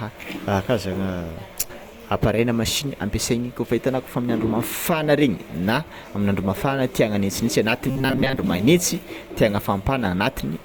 karazagna appareil na machine ampiasaingny kôfa hitanao kôfa amin'ny andro mafana regny na amin'ny andro mafana tiagna hagnintsinintsy na amin'ny andro magnintsy tiagna afampana agnatiny